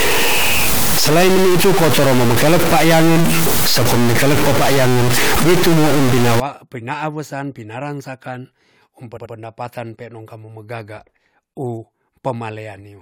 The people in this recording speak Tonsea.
selain itu kotoro momekalep payangen sekomne kelek papa yangan witu mo umbinawa pina'a wesan pinaran sakan umpendapatan penong kamu megaga u pemalean niu